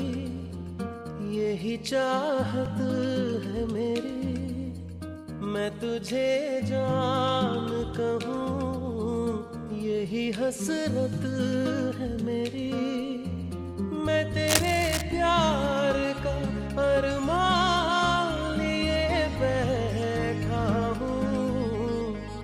कभी यही चाहत है मेरी मैं तुझे जान कहूँ यही हसरत है मेरी मैं तेरे प्यार का अरमान लिए बैठा हूँ